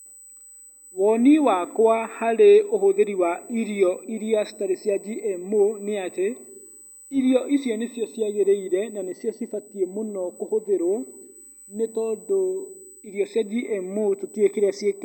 Woni wakwa harĩ ũhũthĩri wa irio irĩa citarĩ cia GMO nĩ atĩ, irio icio nĩcio ciagĩrĩire na nĩcio cibatiĩ mũno kũhũthĩrwo, nĩ tondũ irio cia GMO tũtiũwĩ kĩrĩa